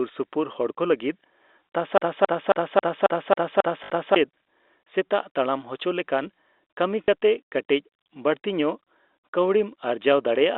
ᱥᱩᱯᱩᱨ ᱦᱚᱲᱠᱚ ᱞᱟᱹᱜᱤᱫ ᱛᱟᱥᱟᱫ ᱮᱢᱚᱱᱪᱮᱫ ᱥᱮᱛᱟ ᱛᱟᱲᱟᱢ ᱦᱚᱪᱚ ᱞᱮᱠᱟᱱ ᱠᱟᱹᱢᱤ ᱠᱟᱛᱮ ᱠᱟᱹᱴᱤᱪ ᱵᱟᱹᱲᱛᱤᱧᱚᱜ ᱠᱟᱹᱣᱰᱤᱢ ᱟᱨᱡᱟᱣ ᱫᱟᱲᱮᱭᱟᱜᱼᱟ